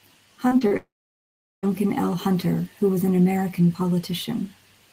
Hunter Duncan L. Hunter, who was an American politician.